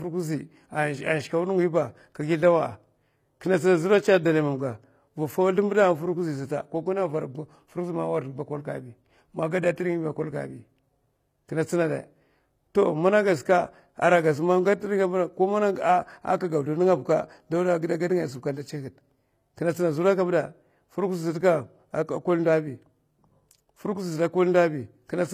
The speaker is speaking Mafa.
firkuzi a shkawda nguiba ka gi shdawa kina tsina’a zur, zura a dolai mumga vinna faw shimbada a firkuzi sata man kina varba firkuziya a ward aba a kakabi man gada firingayaba a kakabi kina tsina de to mana gas ka aria a gas man gada azha tinngu ya. Kuman a kago sldaw ninga a gas ka dole a gida gad ngayasa a sldats na had kina tsina zura bide firkuzi sat kam a kwel ndou bi, firkazi sat kam a kwel ndou bi kina